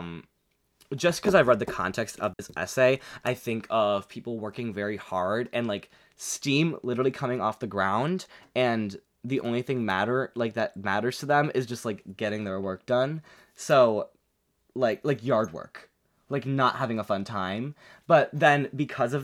just because I read the context of this essay, I think of people working very hard and like steam literally coming off the ground and the only thing matter like that matters to them is just like getting their work done. So like like yard work. Like not having a fun time. But then because of